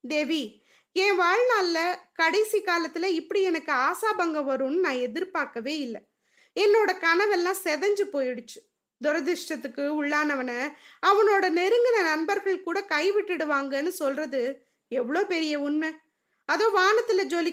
தேவி என் வாழ்நாள்ல கடைசி காலத்துல இப்படி எனக்கு ஆசாபங்கம் வரும்னு நான் எதிர்பார்க்கவே இல்லை என்னோட கனவெல்லாம் செதஞ்சு போயிடுச்சு துரதிருஷ்டத்துக்கு உள்ளானவனை அவனோட நெருங்கின நண்பர்கள் கூட கைவிட்டுடுவாங்கன்னு சொல்றது எவ்வளோ பெரிய உண்மை அதோ வானத்தில் ஜொலிக்கிற